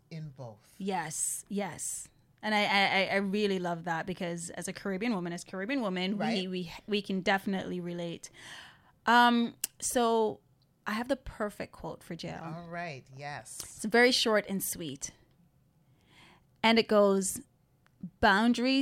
in both. Yes, yes. And I, I, I really love that because as a Caribbean woman, as Caribbean woman, right? we, we we can definitely relate. Um, so I have the perfect quote for Jael. All right, yes. It's very short and sweet. And it goes, boundaries